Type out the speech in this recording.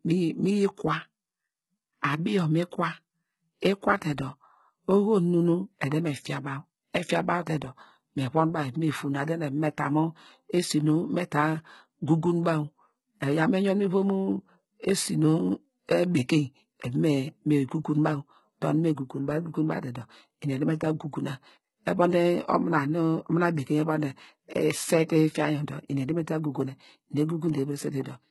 mi yi kwa, ikwa te dor oho nu nu ede me fia baw, efia baw te dor evun baw eva me founa eva me ta mu esi nu me ta gongon baw, eyaw me yun mu esi nu bekeiny me gongon baw, me gon gon baw, egongon baw te dor eni ede me ta gongona, evon omina nu omina bekeiny esisate ifianyo dor eni ede me ta gongona, eni egongan de eviresete dor